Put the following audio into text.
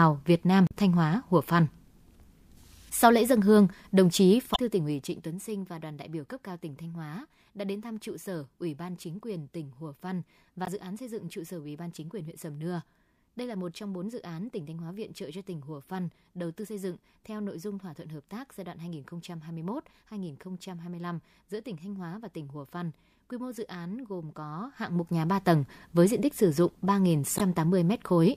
Lào, Việt Nam, Thanh Hóa, Hủa Phăn. Sau lễ dân hương, đồng chí Phó thư tỉnh ủy Trịnh Tuấn Sinh và đoàn đại biểu cấp cao tỉnh Thanh Hóa đã đến thăm trụ sở Ủy ban chính quyền tỉnh Hủa Văn và dự án xây dựng trụ sở Ủy ban chính quyền huyện Sầm Nưa. Đây là một trong bốn dự án tỉnh Thanh Hóa viện trợ cho tỉnh Hủa Phan đầu tư xây dựng theo nội dung thỏa thuận hợp tác giai đoạn 2021-2025 giữa tỉnh Thanh Hóa và tỉnh Hủa Phan. Quy mô dự án gồm có hạng mục nhà 3 tầng với diện tích sử dụng 3.680 m khối